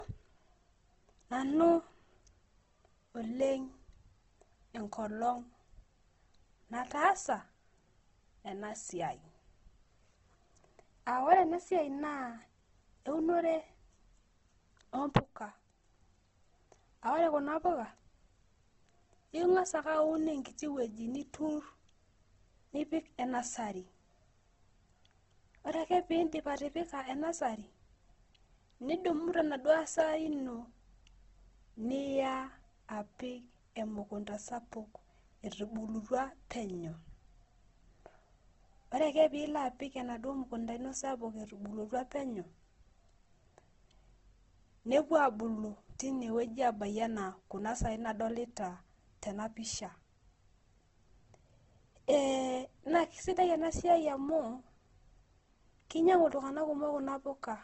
kadamunanu oleng enkolong nataasa enasiai aa ore enasia na eunore ompuka a ore kunapika ingasa ake aun enkiti wueji nipik e nursery ore ake piindip atipikae nursery nidumu tenaduo nursery ino niya apik emukunda sapuk etubulutua penyo ore ake pilo apik enaduo mukunda ino sapuk nepuo abai ana kuna sai nadolta tenapisha ee nakesidai enasiai amu kinyangu ltunganak kumok kuna puka